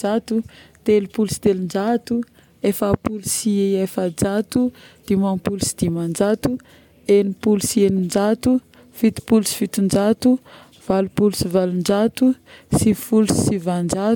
roanjato, telopolo sy telonjaton, efapolo sy efajato, dimampolo sy dimanjato, enimpolo sy eninjato, fitopolo sy fitonjato, valopolo sy valonjato, sivifolo sy sivinjato,